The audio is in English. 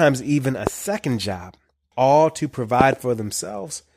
even a second job, all to provide for themselves